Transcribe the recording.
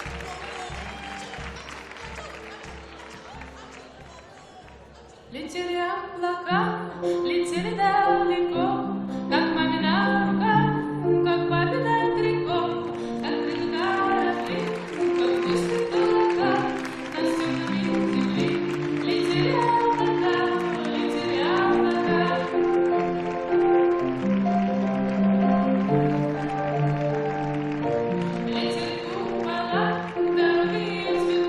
облака летели далеко.